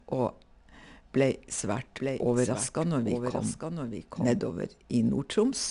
Og ble svært overraska når vi kom nedover i Nord-Troms.